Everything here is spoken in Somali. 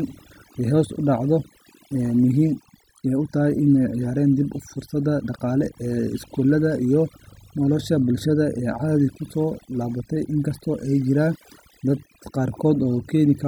ay hoos u dhacdo. Intaa waxaa dheer, tallaalku wuxuu door muhiim ah ka ciyaaray dib u furista dhaqaalaha, iskuulada, iyo noloshii bulshada oo caadi kusoo laabatay. Inkastoo ay jiraan dad qaarkood uu ku keeni